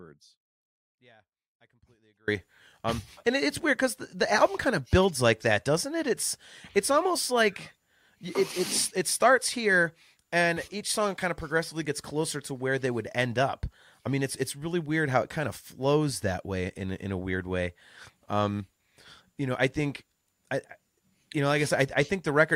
agree um and it's weird because the, the album kind of builds like that doesn't it it's it's almost like it, it's it starts here and each song kind of progressively gets closer to where they would end up. I mean, it's it's really weird how it kind of flows that way in in a weird way. Um, you know, I think, I, you know, like I said, I, I think the record